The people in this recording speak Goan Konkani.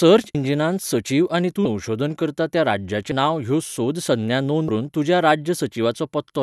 सर्च इंजिनांत सचीव आनी तूं संशोधन करता त्या राज्याचें नांव ह्यो सोद संज्ञा नोंद करून तुज्या राज्य सचिवाचो पत्तो